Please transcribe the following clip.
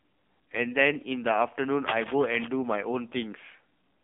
and then in the afternoon I go and do my own things